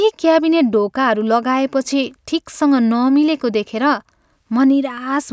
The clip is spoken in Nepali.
क्याबिनेट ढोकाहरू लगाएपछि ठिकसँग नमिलेको देखेर म निराश